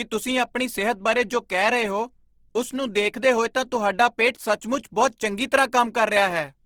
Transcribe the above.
ਤੁਸੀਂ ਆਪਣੀ ਸਿਹਤ ਬਾਰੇ ਜੋ ਕਹਿ ਰਹੇ ਹੋ, ਉਸ ਨੂੰ ਦੇਖਦੇ ਹੋਏ ਤਾਂ ਤੁਹਾਡਾ ਪੇਟ ਸੱਚਮੁੱਚ ਬਹੁਤ ਚੰਗੀ ਤਰ੍ਹਾਂ ਕੰਮ ਕਰ ਰਿਹਾ ਹੈ।